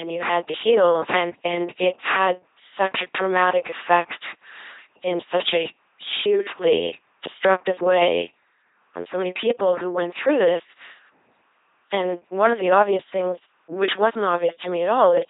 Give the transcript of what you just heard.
and you had to heal and and it's had such a dramatic effect in such a hugely destructive way on so many people who went through this and one of the obvious things which wasn't obvious to me at all is